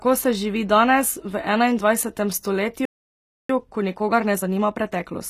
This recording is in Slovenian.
Tako se živi danes, v enaindvajsetem stoletju, ko nikogar ne zanima preteklost.